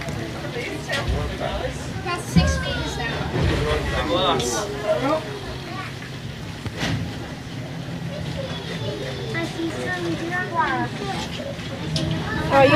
six meters down. glass. Oh. yeah,